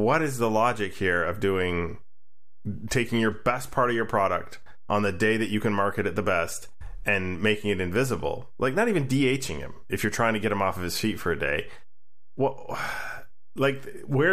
is the logic here of doing taking your best part of your product on the day that you can market it the best? and making it invisible, like not even DHing him if you're trying to get him off of his feet for a day. What, like, where's